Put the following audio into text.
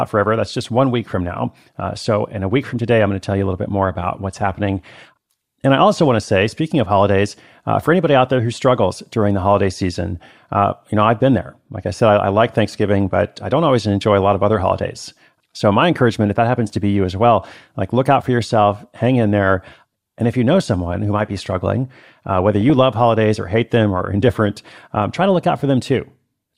out forever. That's just one week from now. Uh, so, in a week from today, I'm going to tell you a little bit more about what's happening. And I also want to say, speaking of holidays, uh, for anybody out there who struggles during the holiday season, uh, you know, I've been there. Like I said, I, I like Thanksgiving, but I don't always enjoy a lot of other holidays. So my encouragement, if that happens to be you as well, like look out for yourself, hang in there. And if you know someone who might be struggling, uh, whether you love holidays or hate them or indifferent, um, try to look out for them too.